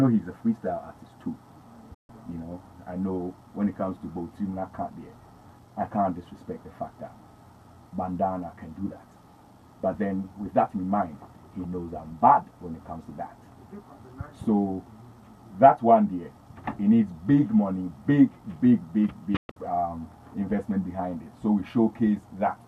know he's a freestyle artist too. You know, I know when it comes to both, I can't be I can't disrespect the fact that Bandana can do that. But then with that in mind, he knows I'm bad when it comes to that. So that one there, he needs big money, big, big, big, big um, investment behind it. So we showcase that